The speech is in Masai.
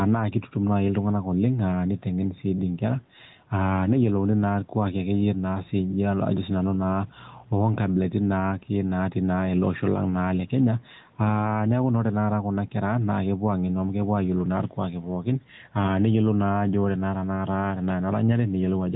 na kitengen nkera neyiolouni irkuaki o kabilitian natii olosho le Kenya neaku ore kuna kera aang na kepuo angenu amu kepuo ayiolou irkuaki pooki